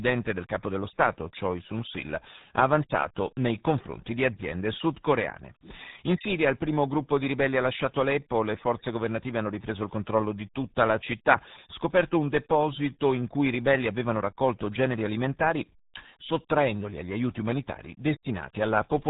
del capo dello Stato, Choi Sun-sil, ha avanzato nei confronti di aziende sudcoreane. In Siria il primo gruppo di ribelli ha lasciato Aleppo, le forze governative hanno ripreso il controllo di tutta la città, scoperto un deposito in cui i ribelli avevano raccolto generi alimentari sottraendoli agli aiuti umanitari destinati alla